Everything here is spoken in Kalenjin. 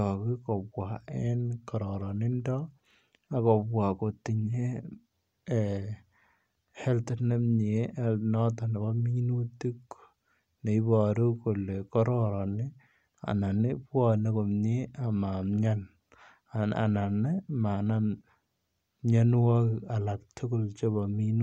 kobwa en kararanindo, ak kobwa kotinye[um] health ne mie, health noton nebo minutik, neiboru kole kororon ii, anan ii bwone komie amamian anan ii manam mionwogik alak tugul chebo